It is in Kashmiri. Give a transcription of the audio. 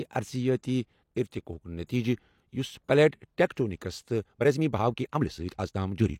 ارضیٲتی ارتقاءُک نتیجہِ یُس پلیٹ ٹیکٹونِکس تہٕ براعظمی بہاو کہ عملہِ سۭتۍ از تام جٲری